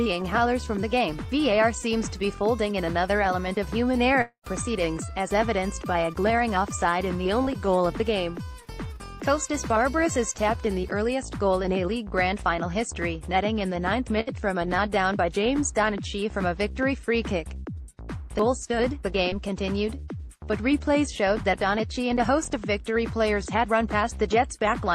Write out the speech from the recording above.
howlers from the game, VAR seems to be folding in another element of human error proceedings, as evidenced by a glaring offside in the only goal of the game. Kosta Barbarouses tapped in the earliest goal in A-League Grand Final history, netting in the ninth minute from a nod down by James Donachi from a victory free kick. The goal stood, the game continued, but replays showed that Donachi and a host of victory players had run past the Jets' backline